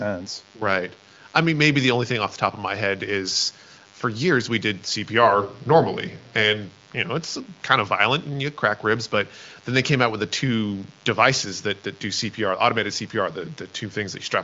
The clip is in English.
sense. Right. I mean, maybe the only thing off the top of my head is for years we did CPR normally, and you know it's kind of violent and you crack ribs, but then they came out with the two devices that that do CPR, automated CPR, the the two things that you strap